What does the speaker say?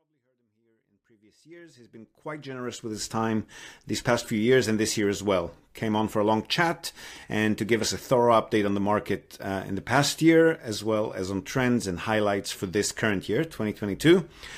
probably heard him here in previous years. He's been quite generous with his time these past few years and this year as well. Came on for a long chat and to give us a thorough update on the market uh, in the past year, as well as on trends and highlights for this current year, 2022.